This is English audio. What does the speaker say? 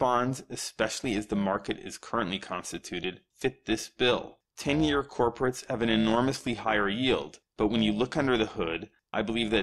bonds, especially as the market is currently constituted, fit this bill? 10 year corporates have an enormously higher yield, but when you look under the hood, I believe that